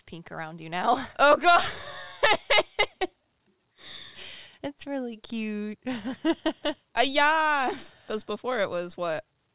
pink around you now. Oh, God. it's really cute. uh, yes. Because before it was what?